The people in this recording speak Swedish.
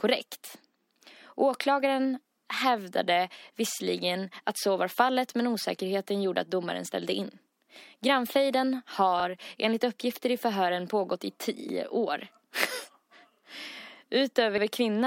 korrekt. Åklagaren hävdade visserligen att så var fallet men osäkerheten gjorde att domaren ställde in. Grannfejden har enligt uppgifter i förhören pågått i tio år. Utöver kvinnan